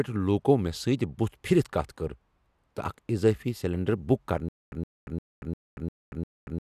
لوکو مےٚ سۭتۍ بتھ پھرتھ کتھ کٔر تہٕ اکھ اضٲفی سلنڈر بک کرنہٕ